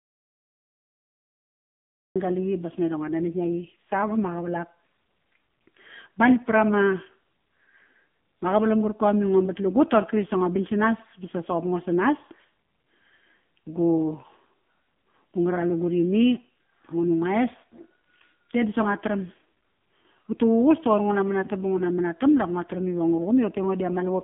qaliqi bas me da ngo nanetk naqi sap ama qavalap. Ba natk parama qavalam qarkom i ngo mat lagut toqorkri sa ngo bing sanas ba sa soqop ngo sanes. Gu ngara lugurini ngu na nguanes. E disa ngua taram. Vatuququs ta qoir nguna manatam ba nguna manatam dap ngua taram iva ngu ruqum i roqote ngo di ama lavopki